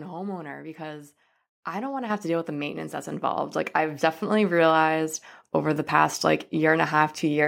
a homeowner because I don't want to have to deal with the maintenance that's involved. Like I've definitely realized over the past like year and a half, two years